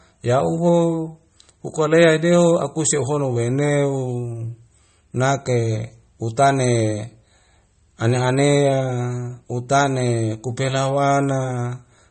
ya'uho hukulea deo akuse ohono uweneu nake utane ane anea utane kupena wana